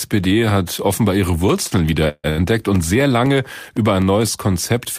SPD hat offenbar ihre Wurzeln wiederentdeckt und sehr lange über ein neues Konzept für den Sozialstaat